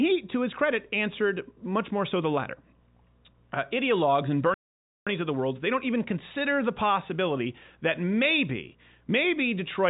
he, to his credit, answered much more so the latter. Uh, ideologues and Bernies of the world, they don't even consider the possibility that maybe, maybe Detroit